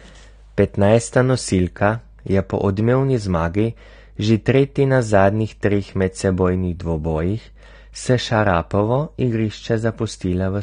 Petnajsta nosilka je po odmevni zmagi, že tretji na zadnjih treh medsebojnih dvobojih s Šarapovo, igrišče zapustila v